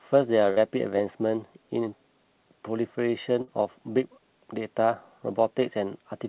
first there are rapid advancement in proliferation of big data robotics and